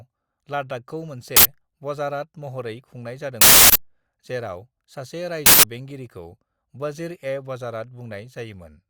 लद्दाखखौ मोनसे वजारात महरै खुंनाय जादोंमोन, जेराव सासे रायजो बेंगिरिखौ वजिर-ए-वजारात बुंनाय जायोमोन।"